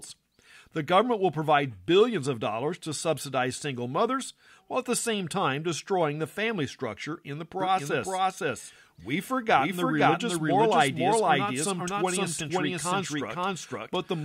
The government will provide billions of dollars to subsidize single mothers while at the same time destroying the family structure in the process. We've forgotten the religious moral ideas are not some 20th century construct, but the